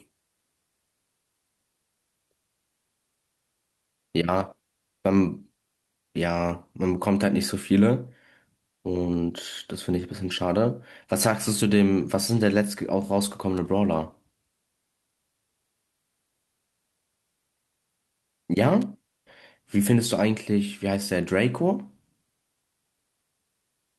Ja. Beim, ja, man bekommt halt nicht so viele. Und das finde ich ein bisschen schade. Was sagst du zu dem, was ist denn der letzte auch rausgekommene Brawler? Ja? Wie findest du eigentlich, wie heißt der, Draco?